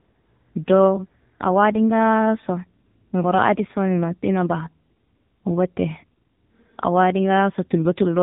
dowo awo adi ngaaso nguro adison nottina ba. Wote awo adi ngaaso tullo tulloro